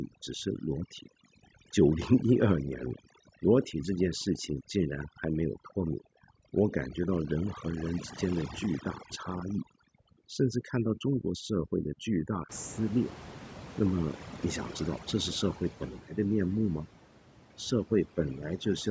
里只是裸体，九零一二年了，裸体这件事情竟然还没有脱敏，我感觉到人和人之间的巨大差异，甚至看到中国社会的巨大撕裂。那么你想知道这是社会本来的面目吗？社会本来就是